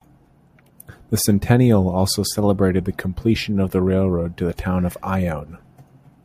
The centennial also celebrated the completion of the railroad to the town of Ione.